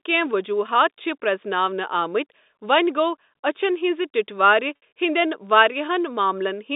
کینٛہہ ؤجوٗہات چھ پرٛزناونہٕ آمٕتۍ وۄنۍ گوٚو أچھن ہِنٛزِ ٹِٹوار ہٕنٛدٮ۪ن واریاہن معاملن